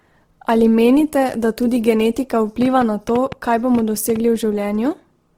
Ali menite, da tudi genetika vpliva na to, kaj bomo dosegli v življenju?